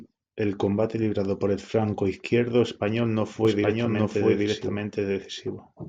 El combate librado por el flanco izquierdo español no fue directamente decisivo.